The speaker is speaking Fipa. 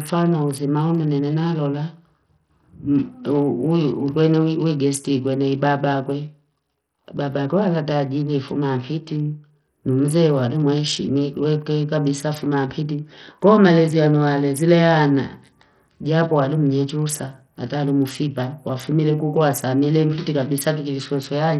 hivi. kwenye mjusa, na talu mfiba, wafumile kuguwa saa milipiti kwa pisaa kipiswa soyaanje.